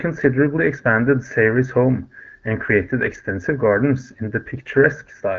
considerably expanded Sayre's home and created extensive gardens in the picturesque style.